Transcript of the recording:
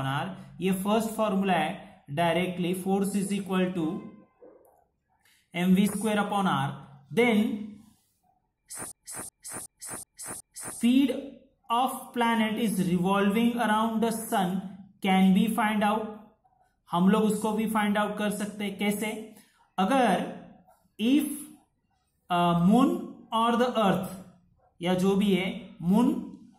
are ये first formula है directly force is equal to M V square upon R then speed of planet is revolving around the sun can be find out हम लोग उसको भी find out कर सकते हैं कैसे अगर इफ मून और द अर्थ या जो भी है मून